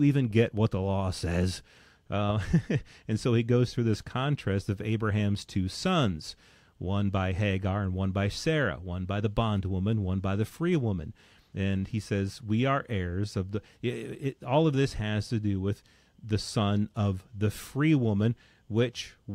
even get what the law says?" Uh, and so he goes through this contrast of Abraham's two sons one by Hagar and one by Sarah, one by the bondwoman, one by the free woman and he says we are heirs of the it, it, all of this has to do with the son of the free woman which